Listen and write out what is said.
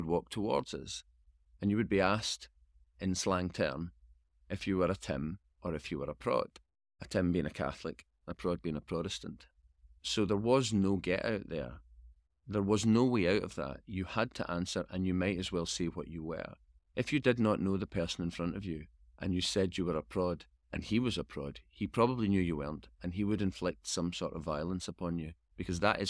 walk towards us. And you would be asked, in slang term, if you were a Tim or if you were a Prod. A Tim being a Catholic, a Prod being a Protestant. So there was no get out there. There was no way out of that. You had to answer and you might as well say what you were. If you did not know the person in front of you and you said you were a prod and he was a prod, he probably knew you weren't and he would inflict some sort of violence upon you because that is